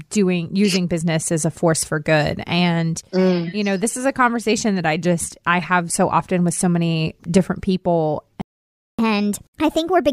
doing using business as a force for good. And, mm. you know, this is a conversation that I just, I have so often with so many different people. And I think we're